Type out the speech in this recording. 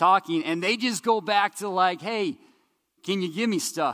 talking and they just go back to, like, hey, can you give me stuff?